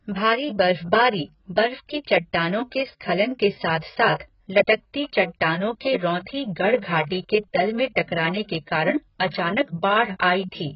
भारी बर्फबारी, बर्फ़ की चट्टानों के स्खलन के साथ साथ लटकती चट्टानों के रौंथी गढ़ घाटी के तल में टकराने के कारण अचानक बाढ़ आई थी।